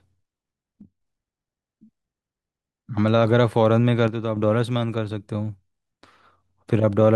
मतलब अगर आप फॉरेन में करते हो तो आप डॉलर्स में earn कर सकते हो फिर आप डॉलर्स